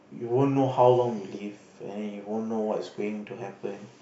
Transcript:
you won't know how long you live and then you won't know what is going to happen